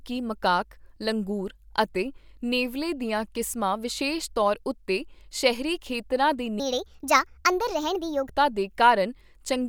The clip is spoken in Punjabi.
ਕਿ ਮਕਾਕ, ਲੰਗਰ ਅਤੇ ਨੇਵਲੇ ਦੀਆਂ ਕਿਸਮਾਂ ਵਿਸ਼ੇਸ਼ ਤੌਰ ਉੱਤੇ ਸ਼ਹਿਰੀ ਖੇਤਰਾਂ ਦੇ ਨੇੜੇ ਜਾਂ ਅੰਦਰ ਰਹਿਣ ਦੀ ਯੋਗਤਾ ਦੇ ਕਾਰਨ ਚੰਗੀ